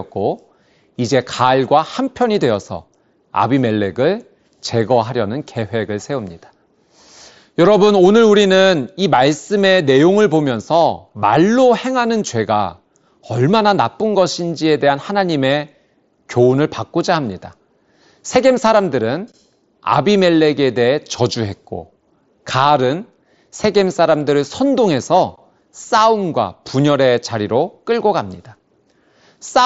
이제 가알과 한편이 되어서 아비멜렉을 제거하려는 계획을 세웁니다. 여러분, 오늘 우리는 이 말씀의 내용을 보면서 말로 행하는 죄가 얼마나 나쁜 것인지에 대한 하나님의 교훈을 받고자 합니다. 세겜 사람들은 아비멜렉에 대해 저주했고 가알은 세겜 사람들을 선동해서 싸움과 분열의 자리로 끌고 갑니다.